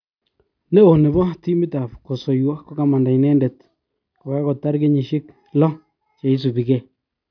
Neo nebo timit ap kosoiywo kokamanda inendet kokakotar kenyisiek 6 cheisupikei.